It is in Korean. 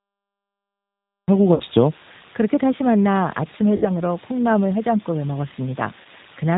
하고 가시죠? 그렇게 다시 만나 아침 해장으로 콩나물 해장국을 먹었습니다. 그